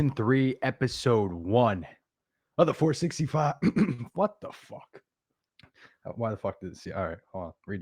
three, episode one of the 465. what the fuck? Uh, why the fuck did it All right, hold on, redo,